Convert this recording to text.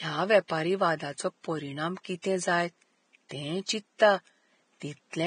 ह्या वेपारी वादाचो परिणाम कितें जायत तें चित्तां तितलें